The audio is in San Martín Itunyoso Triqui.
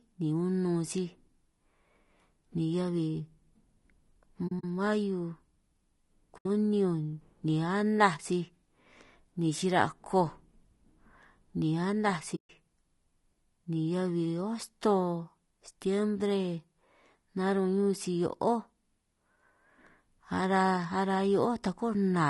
ni unun sij ni heabi unn mahiu, kuniun ni anaj sij ni xira' koj ni anaj sij ni heabi hosto stiembre, narún ñún sij hio'ó ara' ara' hio'ó takó nnaa